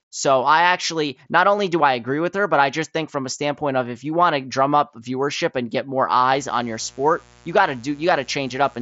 So I actually not only do I agree with her, but I just think from a standpoint of if you want to drum up viewership and get more eyes on your sport, you got to do you got to change it up and